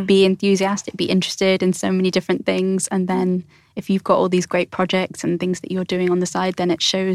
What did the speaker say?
Be enthusiastic, be interested in so many different things. And then if you've got all these great projects and things that you're doing on the side, then it shows